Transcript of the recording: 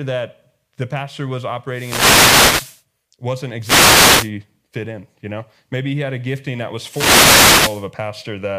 that the pastor was operating in a thing that wasn't exactly where he fit in, you know? Maybe he had a gifting that was forced into the role of a pastor that